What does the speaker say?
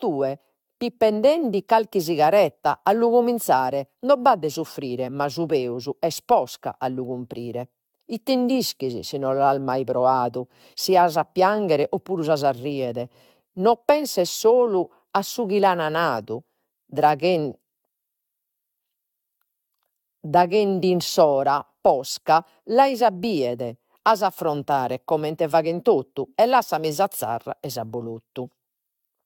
tue pippendedi calchi sigaretta a lu cominzare, no b'at de suffrire. Ma su peus est posca a lu cumprire. Itte nd'ischis si no l'as mai proadu, si as'a pianghere oppuru as'a riere, no, penses solu a su chi l'an nadu daghi 'enit s'ora posca l'as a biere, as'a affrontare comente faghen tottu e lassami sa zarra ei s'abbolottu.